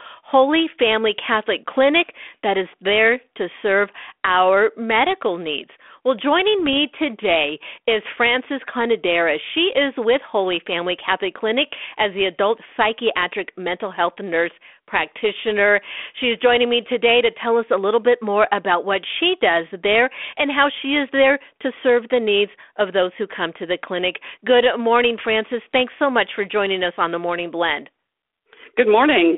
Holy Family Catholic Clinic that is there to serve our medical needs. Well, joining me today is Frances Conedera. She is with Holy Family Catholic Clinic as the adult psychiatric mental health nurse practitioner. She is joining me today to tell us a little bit more about what she does there and how she is there to serve the needs of those who come to the clinic. Good morning, Frances. Thanks so much for joining us on the Morning Blend. Good morning,